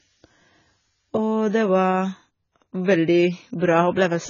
Og det var veldig bra opplevelse.